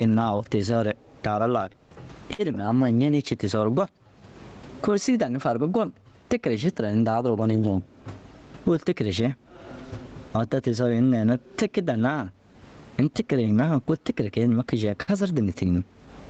ini naana au tiisoore taara lau ilim ri ammai ncenii tiisoore gon. Kôoli sîri danni farimmi gon. Tikire ši tira ini dau duro gonii nciŋa kôoli tikire ši. Au te tiisoore ini neere tiki dannaa ŋa ini tikire hinnaa ŋa kôoli tikire geenimmi. Kišee kasar duro na tînimmi.